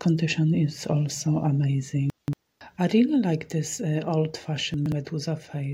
condition is also amazing. I really like this uh, old-fashioned Medusa face